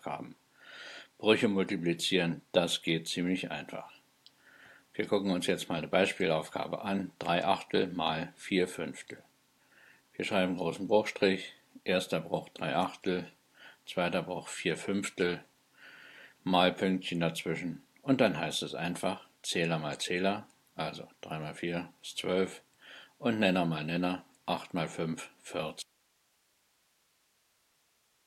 Brüche multiplizieren, das geht ziemlich einfach. Wir gucken uns jetzt mal eine Beispielaufgabe an. 3 Achtel mal 4 Fünftel. Wir schreiben großen Bruchstrich, erster Bruch 3 Achtel, zweiter Bruch 4 Fünftel, mal Pünktchen dazwischen und dann heißt es einfach Zähler mal Zähler, also 3 mal 4 ist 12, und Nenner mal Nenner, 8 mal 5, 40.